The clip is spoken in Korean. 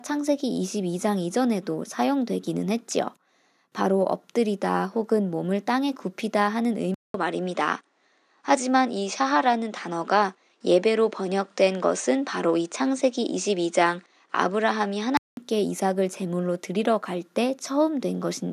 창세기 22장 이전에도 사용되기는 했지요. 바로 엎드리다 혹은 몸을 땅에 굽히다 하는 의미로 말입니다. 하지만 이 샤하라는 단어가 예배로 번역된 것은 바로 이 창세기 22장 아브라함이 하나님께 이삭을 제물로 드리러 갈 때 처음 된